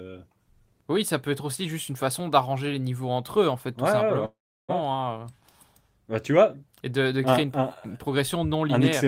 Oui, ça peut être aussi juste une façon d'arranger les niveaux entre eux en fait, tout simplement. Hein. Bah tu vois, et de, créer une, progression non linéaire. Un excellent